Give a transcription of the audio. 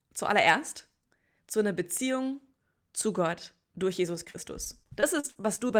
Zuallererst zu einer Beziehung zu Gott durch Jesus Christus. Das ist, was du über